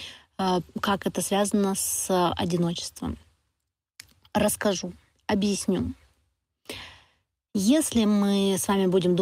э, как это связано с одиночеством. Расскажу, объясню. Если мы с вами будем